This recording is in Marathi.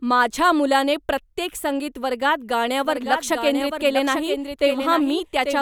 माझ्या मुलाने प्रत्येक संगीत वर्गात गाण्यावर लक्ष केंद्रित केले नाही तेव्हा मी त्याच्यावर